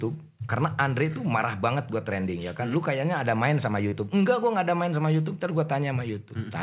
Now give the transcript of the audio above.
karena Andre tuh marah banget gua trending ya kan. Lu kayaknya ada main sama YouTube. Enggak, gua nggak ada main sama YouTube. Terus gua tanya sama YouTube. Mm.